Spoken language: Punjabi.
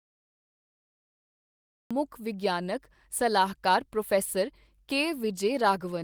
ਪ੍ਰਮੁੱਖ ਵਿਗਿਆਨਕ ਸਲਾਹਕਾਰ ਪ੍ਰੋਫ਼ੈਸਰ ਕੇ ਵਿਜੈ ਰਾਘਵਨ